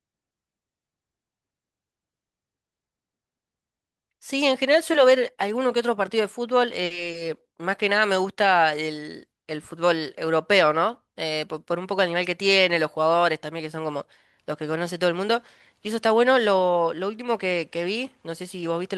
Sí, en general suelo ver alguno que otro partido de fútbol. eh, más que nada me gusta el, el fútbol europeo, ¿no? Eh, por, por un poco el nivel que tiene, los jugadores también, que son como los que conoce todo el mundo. Y eso está bueno. Lo, lo último que, que vi, no sé si vos viste